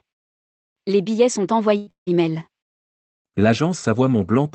Les billets sont envoyés email. L'agence Savoie Mont Blanc